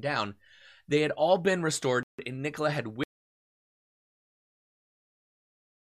down, they had all been restored, and Nikola had has